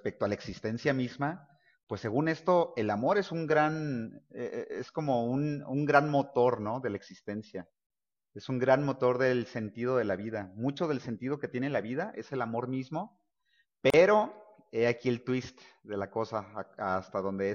respecto a la existencia misma, pues según esto, el amor es un gran, eh, eh, es como un, un gran motor, ¿no? De la existencia. Es un gran motor del sentido de la vida. Mucho del sentido que tiene la vida es el amor mismo, pero he aquí el twist de la cosa a- hasta donde he